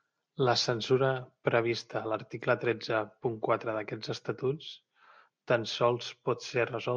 La censura prevista a l'article tretze punt quatre d'aquests Estatuts, tan sols pot ser